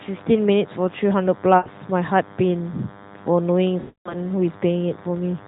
fifteen minutes for three hundred plus my heart pain for knowing someone who is paying it for me